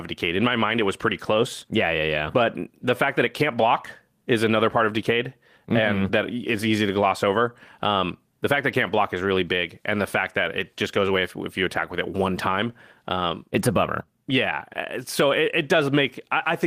Decayed. In my mind, it was pretty close. Yeah, yeah, yeah. But the fact that it can't block is another part of Decayed, mm-hmm. and that is easy to gloss over. Um, the fact that it can't block is really big, and the fact that it just goes away if, if you attack with it one time. Um, it's a bummer. Yeah, uh, so it, it does make. I, I think